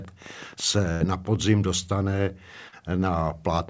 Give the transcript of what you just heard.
se na podzim dostane na plátna